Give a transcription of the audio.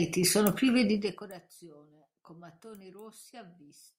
sono prive di decorazione, con mattoni rossi a vista.